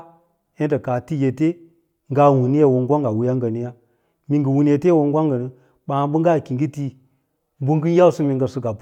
yalla kaa ti ete ngaa wini yi givanga wiyaa nganiyà, mee win ete yin won gwanggɚ kɚ